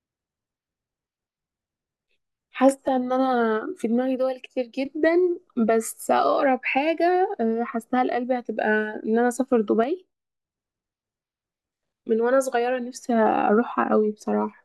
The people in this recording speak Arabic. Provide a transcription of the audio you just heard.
حاسة ان انا في دماغي دول كتير جدا بس اقرب حاجة اه، حاساها لقلبي هتبقى ان انا اسافر دبي من وانا صغيرة نفسي اروحها قوي بصراحة